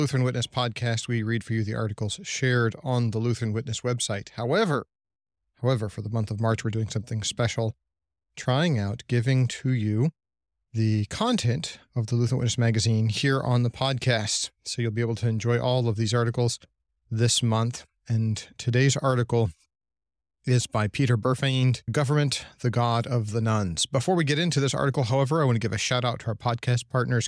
Lutheran Witness Podcast, we read for you the articles shared on the Lutheran Witness website. However, however, for the month of March, we're doing something special, trying out giving to you the content of the Lutheran Witness magazine here on the podcast. So you'll be able to enjoy all of these articles this month. And today's article is by Peter Burfeind, Government, the God of the Nones. Before we get into this article, however, I want to give a shout out to our podcast partners,